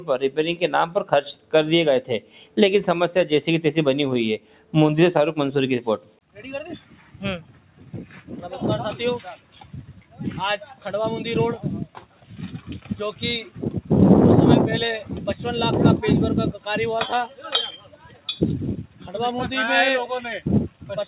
पर रिपेयरिंग के नाम पर खर्च कर दिए गए थे लेकिन समस्या जैसी की तैसी बनी हुई है मुंदी से शाहरुख मंसूरी की रिपोर्ट नमस्कार साथियों आज खड़वा मुंदी रोड जो कि कुछ समय पहले पचपन लाख का पेजवर का कार्य हुआ था खड़वा मुंदी में पचपन